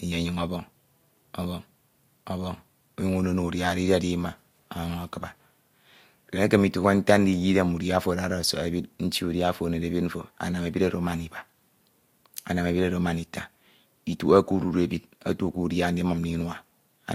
enye ọnyuñ ọbọñ, unyun unono e udia oro, idia ima ọnyuñ akiba ikeme itie ke ntak ndijie idem udia afo adade ọsọk ebid, nti udia afo onode ebid mfo, anam ebid oro aman iba, anam ebid oro aman ita itune k'udud ebid, otu ke udia ndimum e inua,